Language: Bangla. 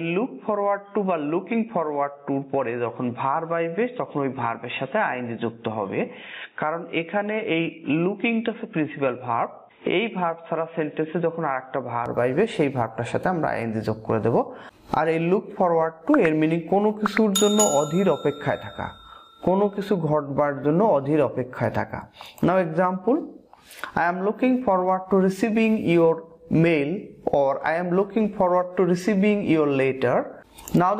লুক ফরওয়ার্ড টু বা লুকিং ফরওয়ার্ড টুর পরে যখন ভার্ব আইবে তখন ওই ভার্বের সাথে আইএনজি যুক্ত হবে কারণ এখানে এই লুকিংটা হচ্ছে প্রিন্সিপাল ভার্ব এই ভার্ব ছাড়া সেন্টেন্সে যখন আর একটা ভার্ব আইবে সেই ভার্বটার সাথে আমরা আইএনজি যোগ করে দেব আর এই লুক ফরওয়ার্ড টু এর মিনিং কোনো কিছুর জন্য অধীর অপেক্ষায় থাকা কোনো কিছু ঘটবার জন্য অধীর অপেক্ষায় থাকা now example I am looking forward to receiving your mail or I am looking forward to receiving your letter now